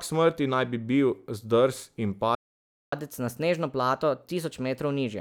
smrti naj bi bil zdrs in padec na snežno plato tisoč metrov nižje.